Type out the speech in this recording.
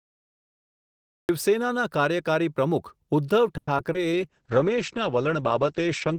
શિવસેનાના કાર્યકારી પ્રમુખ, ઉધ્ધવ ઠાકરેએ રમેશના વલણ બાબતે